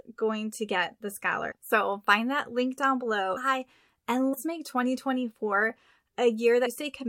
going to get the scholarship. So find that link down below apply. And let's make 2024 a year that you stay